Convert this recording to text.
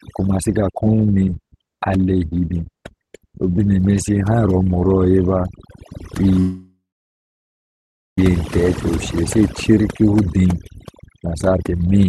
kome shiga kowene alea ihedee ubin emeh sin haa rome orɔɔye ba iye intee teh oshɛ she orkiba inteh odee nasrkeme,